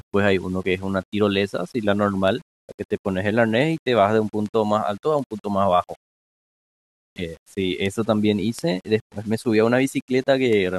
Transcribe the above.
después hay uno que es una tirolesa, así la normal, la que te pones el arnés y te vas de un punto más alto a un punto más bajo. Eh, sí, eso también hice, después me subí a una bicicleta que